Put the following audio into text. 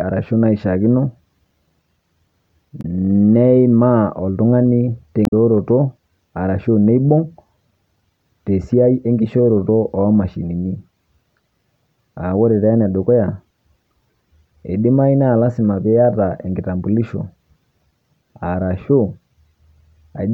arashu naishakino nneeimaa oltung'ani tenkishooroto arashu neibung' tesiai enkishooroto oomashinini. [Aa] ore taa enedukuya, eidimayu naa  lasima piiata enkitambulisho arashu